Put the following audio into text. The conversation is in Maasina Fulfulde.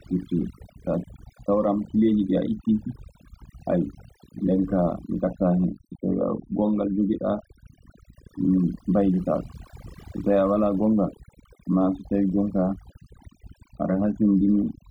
ittirteeɗi. So a tawraama killeeji ɗii a ittii fu, haya nden kaa ngaɗtaa hen. So tawii gongal njogi ɗaa, mbaylitaa. So tawii a walaa gongal maa so tawii jonkaa aɗe hasindinii